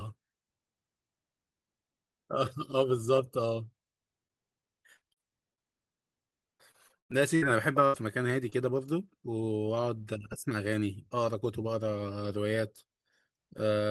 اه آه، بالظبط اه لا يا سيدي انا بحب اقعد في مكان هادي كده برضه واقعد اسمع اغاني اقرا كتب اقرا روايات